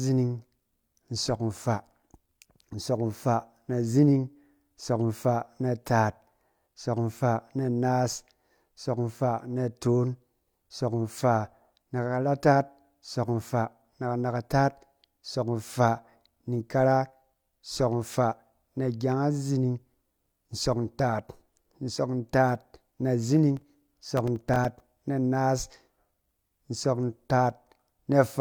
azining, nsɔk nfaa, nsɔk nfa na zining, nsɔk nfaa na faa, nsɔk nfaa na taat, nsɔk nfaa na naas, nsɔk nfaa na toon, nsɔk nfaa na karataat, nsɔk nfaa na kanakataat, nsɔk nfaa ni nkara, nsɔk nfaa na gyeng azining, nsɔk ntaat, nsɔk ntaat na zining, nsɔk ntaat na naas, nsɔk ntaat na